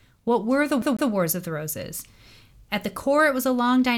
What were the Wars of the Roses? At the core, it was a long